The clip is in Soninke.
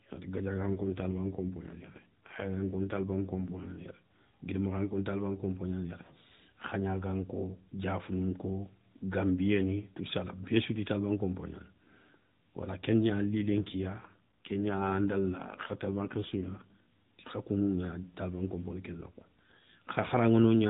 gadiaganko ntaliba nkonpo gnani yéré, hairanko ntaliban konpo gnani yéré. guidimakhan ko ntaliban konpo gnaani yéré, khagnaganko, diafounou nko, gambieni, toussala béssoudi taliba nkonpo gnani wala kégnali lenkiya, kégna ndala kha taliba nkhirssouya kha kou gna taliban konpo kenŋa. Kha kharaŋa nogna,